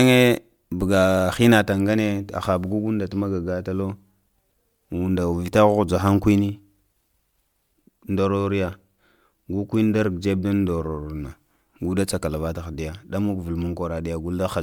ye paga hina tan ngane aha buga tama ga talo vita huhaga han kwini, ndo roringa, gun kunmi nda ruk jeb da ndororo kida tsakalata mn ndiya da muk mun kwaradiya ta ha